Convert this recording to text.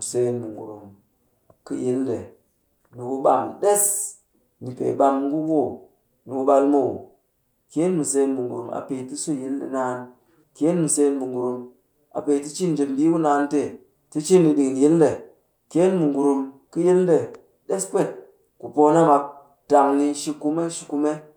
seen mu ngurum kɨ yil nde, ni ku ɓam ɗess. Ni pee ɓam nguku ni ku ɓal muw. Kyeen mu seen mu ngurum a pee ti soyil ɗi naan. Kyeen mu seen mu ngurum, a pee ti cin njep mbii ku naan te ti cin ɗi ɗikin yil nde. Kyeen mu ngurum kɨ yil nde ɗess pwet ku poo na mak tang ni shi kume shi kume